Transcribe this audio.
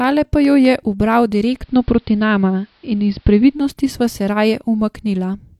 Tale pa jo je ubral direktno proti nama in iz previdnosti sva se raje umaknila.